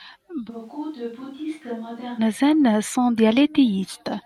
Beaucoup de bouddhistes modernes zen sont dialethéistes.